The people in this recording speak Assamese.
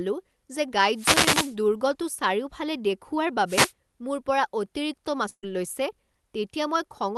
পালো যে গাইডজনে মোক দুৰ্গটো চাৰিওফালে দেখুওৱাৰ বাবে মোৰ পৰা অতিৰিক্ত মাচুল লৈছে তেতিয়া মই